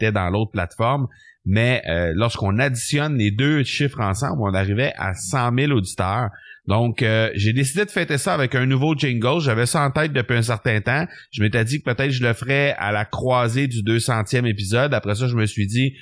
était dans l'autre plateforme. Mais euh, lorsqu'on additionne les deux chiffres ensemble, on arrivait à 100 000 auditeurs. Donc, euh, j'ai décidé de fêter ça avec un nouveau jingle. J'avais ça en tête depuis un certain temps. Je m'étais dit que peut-être je le ferais à la croisée du 200e épisode. Après ça, je me suis dit,